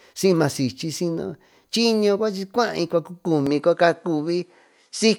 siy masiche chiño cuachi cuai cucumi siyke